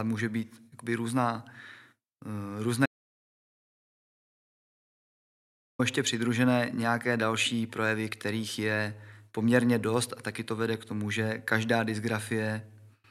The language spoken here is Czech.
může být jakoby různá, eh, různé ještě přidružené nějaké další projevy, kterých je poměrně dost a taky to vede k tomu, že každá dysgrafie